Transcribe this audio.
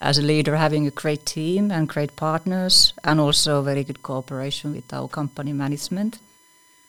as a leader, having a great team and great partners, and also very good cooperation with our company management